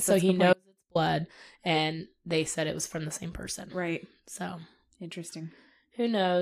so he knows blood, and they said it was from the same person. Right. So interesting. Who knows?